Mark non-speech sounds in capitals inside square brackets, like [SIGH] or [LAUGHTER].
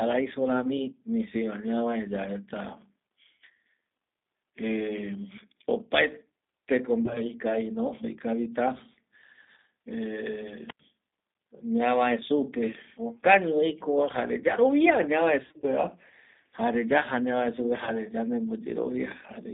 paraiso rami misi va ñavae yave ta [HESITATION] opaete ko mbae ikavino no, ikavita [HESITATION] ñavae supe okañi oiko va jare yaroviaa ñavae supe va jare yaja ñavae supe, jare yanemboyerovia jare